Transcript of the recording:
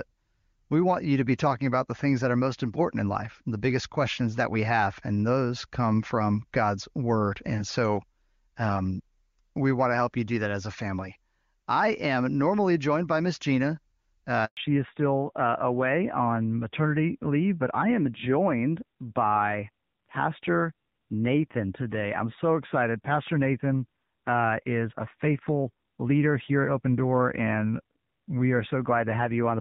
we want you to be talking about the things that are most important in life, the biggest questions that we have, and those come from God's word. And so um, we want to help you do that as a family. I am normally joined by Miss Gina. Uh, she is still uh, away on maternity leave, but I am joined by Pastor Nathan today. I'm so excited. Pastor Nathan uh, is a faithful leader here at Open Door and we are so glad to have you on the